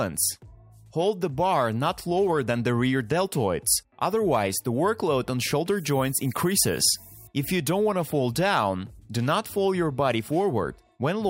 balance. Hold the bar not lower than the rear deltoids, otherwise the workload on shoulder joints increases. If you don't want to fall down, do not fall your body forward when